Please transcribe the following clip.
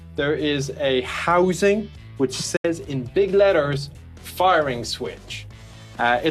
There is a housing, which says in big letters, firing switch. Uh, it's